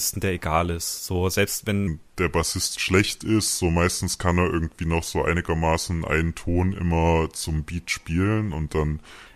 der egal ist. So, selbst wenn der Bassist schlecht ist, so meistens kann er irgendwie noch so einigermaßen einen Ton immer zum Beat spielen und dann